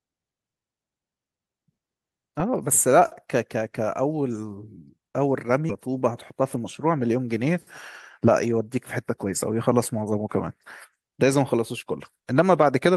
اه بس لا ك ك كأول أول رمية طوبة هتحطها في المشروع مليون جنيه لا يوديك في حتة كويسة ويخلص معظمه كمان ده اذا ما خلصوش كله انما بعد كده